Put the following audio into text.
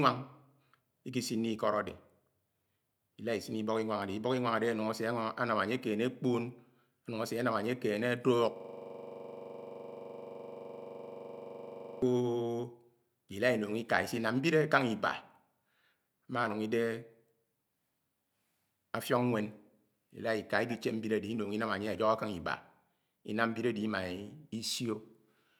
inwañg ikisin n' ikọd ade. Ila isin ibọ̇k inwang áde, ibọ̇h inwáng adẽ anung asé anam ánye akene akpòòn, anuñg ase ánám anye adúk, ko ila inúng ika isi nám mbiele akang iba. ámà anung ide affiong nwen ila ika ikiche mbiele inung inam ánye ayohọ akang iba, inam mbiele ade imaa isio